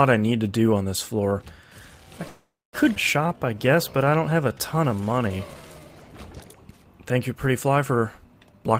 I need to do on this floor. I could shop, I guess, but I don't have a ton of money. Thank you, Pretty Fly, for blocking